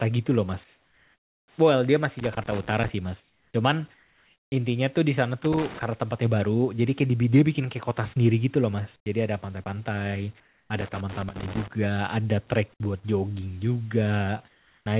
gitu loh Mas. Well, dia masih Jakarta Utara sih Mas. Cuman Intinya tuh di sana tuh karena tempatnya baru, jadi kayak di dia bikin kayak kota sendiri gitu loh Mas. Jadi ada pantai-pantai, ada taman-tamannya juga, ada trek buat jogging juga. Nah